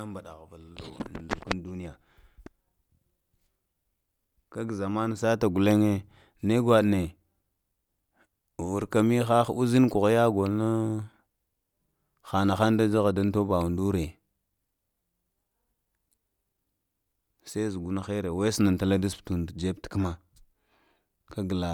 baɗavaga un duniya! Kag zaman sata gulen ne kwaɗ ne, vurka mihaha, uzinku he ya golna ha na han da jeba udure, sei zugunhere we snanta laapa udu jeb tagma. Kagla